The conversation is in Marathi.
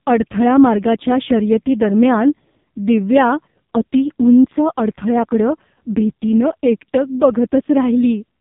अडथळा मार्गाच्या शर्यतीदरम्यान दिव्या अतिउंच अडथळ्याकडं भीतीनं एकटक बघतच राहिली.